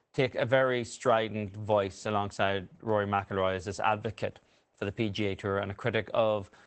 take a very strident voice alongside Rory McIlroy as this advocate for the PGA Tour and a critic of